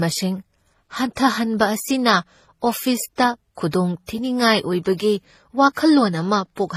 ꯃꯁꯤꯡ ꯍꯟꯊꯍꯟꯕ ꯑꯁꯤꯅ ꯑꯣꯐꯤꯁꯇꯥ ꯈꯨꯗꯣꯡꯊꯤꯅꯤꯡꯉꯥꯏ ꯑꯣꯏꯕꯒꯤ ꯋꯥꯈꯜꯂꯣꯟ ꯑꯃ